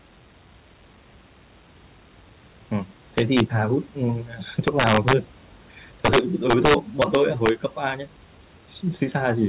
Ừ. Thế thì thà hút ừ, thuốc lào hơn. Thật sự đối với tôi, bọn tôi ở hồi cấp 3 nhé, xì xa chỉ